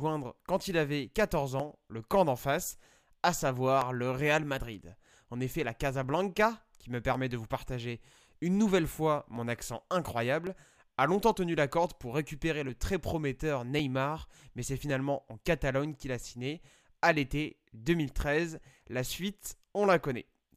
rejoindre, quand il avait 14 ans, le camp d'en face, à savoir le Real Madrid. En effet, la Casablanca, me permet de vous partager une nouvelle fois mon accent incroyable, a longtemps tenu la corde pour récupérer le très prometteur Neymar, mais c'est finalement en Catalogne qu'il a signé à l'été 2013. La suite, on la connaît.